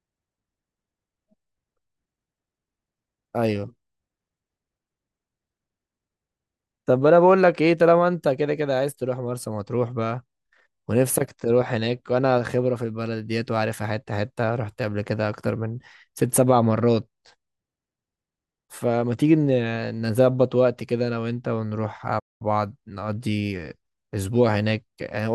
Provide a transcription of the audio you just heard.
ايوه طب انا بقول لك ايه طالما انت كده كده عايز تروح مرسى مطروح بقى ونفسك تروح هناك وانا خبره في البلد ديت وعارفها حته حته رحت قبل كده اكتر من ست سبع مرات فما تيجي ن- نظبط وقت كده انا وانت ونروح مع بعض نقضي اسبوع هناك يعني هو